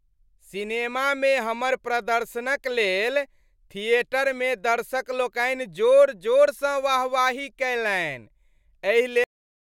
सिनेमामे हमर प्रदर्शनक लेल थिएटरमे दर्शकलोकनि जोर जोरसँ वाहवाही कयलनि, एहि लेल